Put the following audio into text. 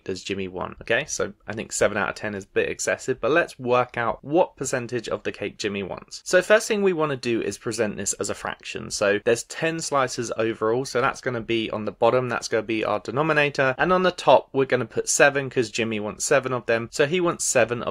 does Jimmy want? Okay, so I think seven out of 10 is a bit excessive, but let's work out what percentage of the cake Jimmy wants. So first thing we want to do is present this as a fraction. So there's 10 slices overall, so that's going to be on the bottom, that's going to be our denominator, and on the top, we're going to put seven because Jimmy wants seven of them. So he wants seven of